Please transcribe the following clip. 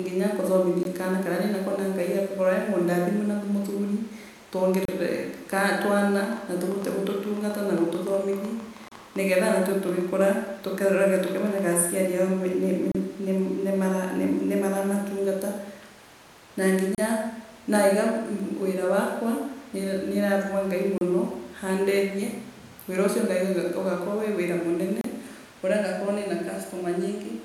nginya kuthomithia kona koria ninako na ngai akorwe ai mundathimu na muthuri tuongerere twaria na tuvote gutunguta na gututhomithii niketha anatuo tugikura tukure tukimenyoga asiori oo ni nimaramatungata na nginya nyiga wira wakwa. niravoa ngai muno andethie. wira usio ngaiga wa ugakorwa wi wira munene uria ngakorwa nina kastoma nyiingi